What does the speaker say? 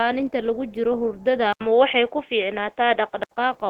inta lagu jiro hurdada ama waxay ku fiicnaataa dhaqdhaqaaq